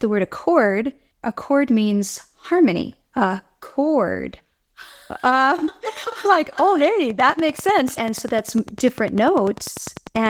the word accord a chord means harmony. A Uh, um, like, oh, hey, that makes sense. And so that's different notes.